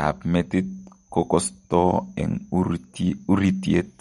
ab metit kokostoo eng' uritiet